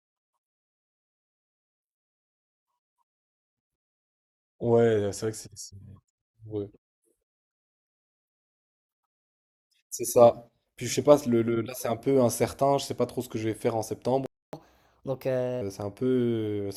Ouais, c'est vrai que c'est c'est ouais, c'est ça. Puis je sais pas, le, le- là c'est un peu incertain, je sais pas trop ce que je vais faire en septembre. Donc euh, c'est un peu euh,